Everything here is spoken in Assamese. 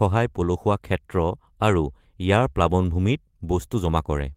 খহাই পলসুৱা ক্ষেত্ৰ আৰু ইয়াৰ প্লাৱনভূমিত বস্তু জমা কৰে।